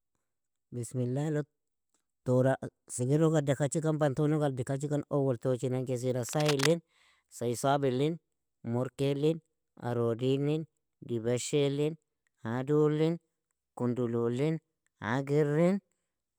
بسم الله lo tora sigirog adda kachikan, bantonug adda kachikan owl tochinan, جزيرة صايilin, saisabilin, morkeilin, arodinin, dibashailin, adulin, kundululin, agirrin,